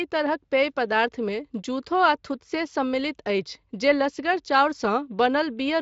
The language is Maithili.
तरहक पेय पदार्थमे जुथो आ थुत्से सम्मिलित अछि जे लसगर चाउरसँ बनल बीयर